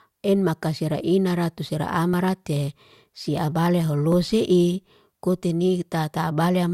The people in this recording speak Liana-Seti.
en makasarai inara, tuserai ina ratus serai aman rate. Sia baley holose'i, kote ni tatabalya